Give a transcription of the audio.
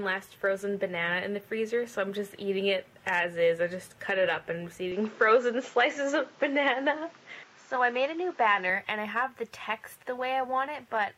last frozen banana in the freezer, so I'm just eating it as is. I just cut it up and I'm just eating frozen slices of banana. So I made a new banner and I have the text the way I want it, but